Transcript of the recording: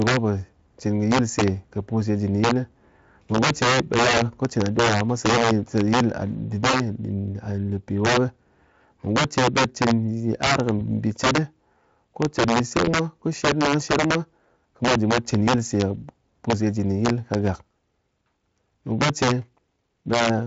mwa po cɨn kɨ yilse kɨ pus ye ji ndɨn yil, mé goce ɓe yal ko mwa cɨn aduwa mwa se yil nyi se yil dɨde nɗɨn pi wap, mé goce ɓe cɨn yit'ar nbɨcet, ko cet nbise mwa, ko shɨr nang shɨrmwa ko mwa je mwa cɨn yilse pus ye ji ndin yil ka gák, mé goce ɓe